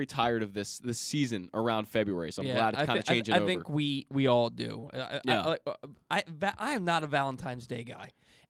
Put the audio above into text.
tired of this this season around February, so I'm yeah, glad it's kind of th- changing. I, I think we we all do. I, yeah. I, I, I am not a Valentine's Day guy,